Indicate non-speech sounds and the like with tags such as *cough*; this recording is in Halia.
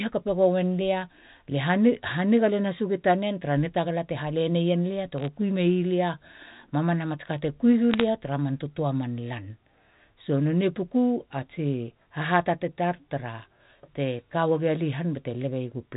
hakape goen lia, lie *hesitation* haniga len has ueg i tanen tara nitagala te hale neien lia tego kui meilia mamana matska te kui gulia tara man tötöa man lan. So nonei puku a tsi hahatate tar tara te ka uagu lia i han bate lebeieg u